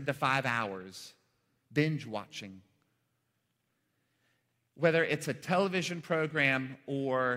into five hours binge watching. Whether it's a television program or